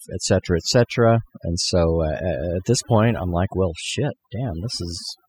etc etc and so uh, at this point i'm like well shit damn this is